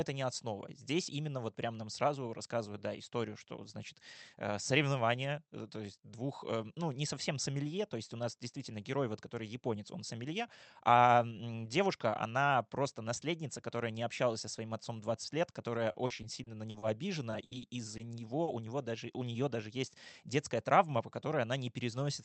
это не основа. Здесь именно вот прям нам сразу рассказывают, да, историю, что, значит, э, соревнования Э, то есть двух, э, ну, не совсем сомелье, то есть у нас действительно герой, вот который японец, он сомелье, а девушка, она просто наследница, которая не общалась со своим отцом 20 лет, которая очень сильно на него обижена, и из-за него у него даже, у нее даже есть детская травма, по которой она не переносит